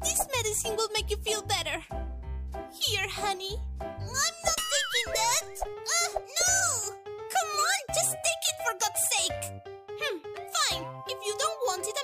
This medicine will make you feel better honey. I'm not taking that. Uh, no! Come on, just take it for God's sake. Hmm, fine. If you don't want it, I'm